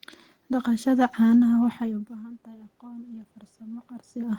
Dhaqashada caanaha waxay u baahan tahay aqoon iyo farsamo casri ah.